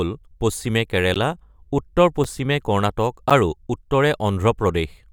হ’ল পশ্চিমে কেৰেলা, উত্তৰ-পশ্চিমে কৰ্ণাটক, আৰু উত্তৰে অন্ধ্ৰপ্ৰদেশ।